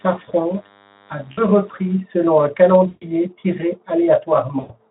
s'affrontent à deux reprises selon un calendrier tiré aléatoirement.